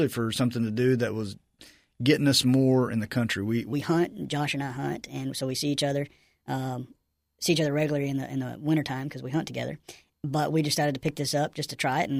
for something to do that was getting us more in the country. We we hunt, Josh and I hunt, and so we see each other, um, see each other regularly in the in the wintertime because we hunt together but we decided to pick this up just to try it,